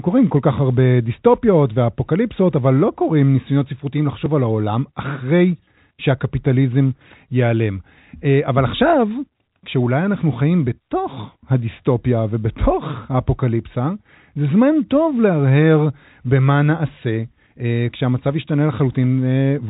קוראים כל כך הרבה דיסטופיות ואפוקליפסות, אבל לא קוראים ניסיונות ספרותיים לחשוב על העולם אחרי שהקפיטליזם ייעלם. אה, אבל עכשיו, כשאולי אנחנו חיים בתוך הדיסטופיה ובתוך האפוקליפסה, זה זמן טוב להרהר במה נעשה אה, כשהמצב ישתנה לחלוטין, אה,